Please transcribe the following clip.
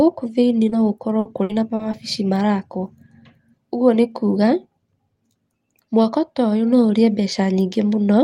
gũkũ no gũkorwo kũrĩ na mawabici marakwo. Ũguo nĩ kuga mwako ta ũyũ no ũrĩe mbeca nyingĩ mũno,